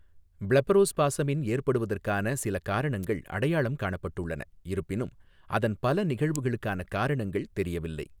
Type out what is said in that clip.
பிளெபரோஸ்பாஸமின் ஏற்படுவதற்கான சில காரணங்கள் அடையாளம் காணப்பட்டுள்ளன, இருப்பினும், அதன் பல நிகழ்வுகளுக்கான காரணங்கள் தெரியவில்லை.